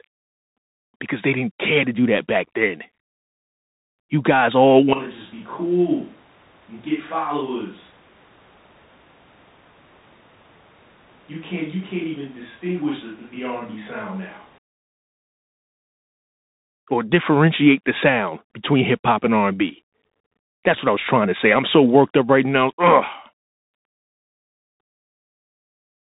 because they didn't care to do that back then. You guys all want to just be cool and get followers. You can't you can't even distinguish the, the R&B sound now. Or differentiate the sound between hip hop and R&B. That's what I was trying to say. I'm so worked up right now. Ugh.